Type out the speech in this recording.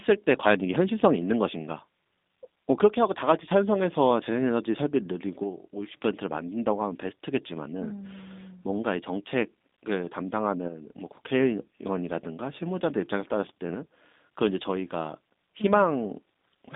했을 때 과연 이게 현실성이 있는 것인가? 뭐 그렇게 하고 다 같이 찬성해서 재생에너지 설비를 늘리고 50%를 만든다고 하면 베스트겠지만은 음. 뭔가 이 정책 그 담당하는 뭐 국회의원이라든가 실무자들 입장에서 따졌을 때는 그 이제 저희가 희망